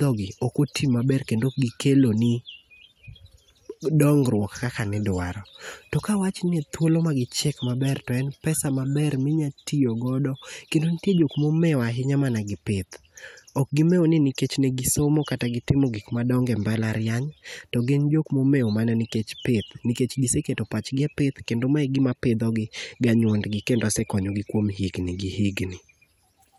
ok oti maber, kendo ok gikeloni dongruok kaka nidwaro. To kawach ni thuolo magichiek maber to en pesa maber minya tiyo godo, kendo nitie jok momew ahinya mana gi pith. Ok gimew ni nikech negisomo kata gitimo gik madongo e mbalariany, to gin jok momew mana nikech pith, nikech giseketo pachgi e pith kendo mae e gima pidhogi gi anyuondgi kendo asekonyogi kuom higni gi higni.